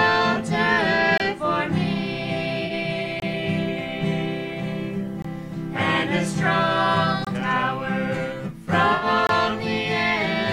shelter for me, and a strong tower from the